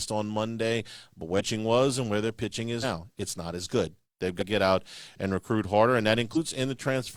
on Monday, but where pitching was and where their pitching is now, it's not as good. They've get out and recruit harder, and that includes in the transfer